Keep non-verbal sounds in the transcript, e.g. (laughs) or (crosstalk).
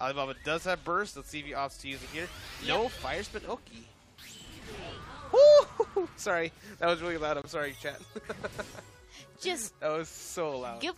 Alibaba does have burst. Let's see if he opts to use it here. Yep. No fire spin. Okay. Woo! Sorry, that was really loud. I'm sorry, chat. (laughs) Just that was so loud. Give